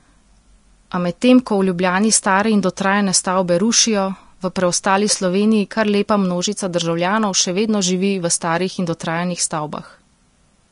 A medtem ko v Ljubljani stare in dotrajane stavbe rušijo, v preostali Sloveniji kar lepa množica državljanov še vedno živi v starih in dotrajanih stavbah.